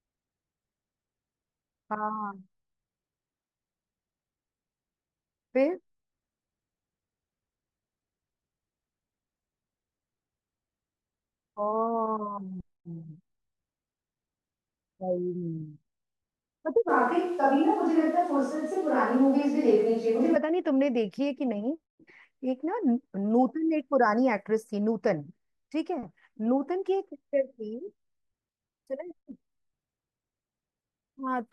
हाँ फिर ओ सही में। मतलब वाकई कभी ना मुझे लगता है फुर्सत से पुरानी मूवीज भी देखनी चाहिए मुझे पता नहीं तुमने देखी है कि नहीं एक ना नू- नूतन एक पुरानी एक्ट्रेस थी नूतन ठीक है नूतन की एक पिक्चर थी सुना है? हाँ